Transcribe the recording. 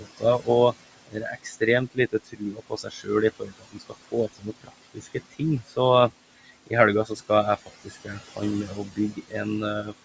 tommeltotter, og han har ekstremt lite trua på seg sjøl i forhold til at han skal få til noe praktiske ting, så i helga så skal jeg faktisk hjelpe han med å bygge en